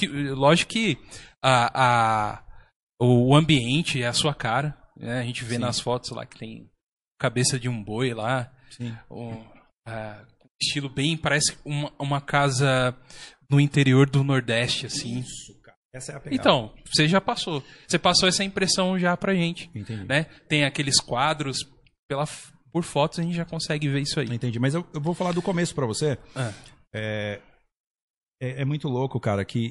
lógico que a, a, o ambiente é a sua cara. Né? A gente vê Sim. nas fotos lá que tem cabeça de um boi lá. Sim. Um, estilo bem, parece uma, uma casa no interior do Nordeste, assim. Isso. Essa é a pegada. Então, você já passou. Você passou essa impressão já pra gente. Entendi. Né? Tem aqueles quadros pela, por fotos a gente já consegue ver isso aí. Entendi, mas eu, eu vou falar do começo para você. Ah. É, é, é, muito louco, cara, que